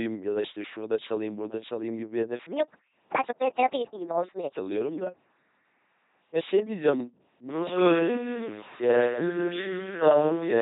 olayım ya da işte şurada çalayım, burada çalayım gibi bir hedefim yok. Daha çok böyle terapi gibi olsun diye çalıyorum da. Ya şey diyeceğim, nasıl öğrenebilirim? Yani çünkü tıkandım bir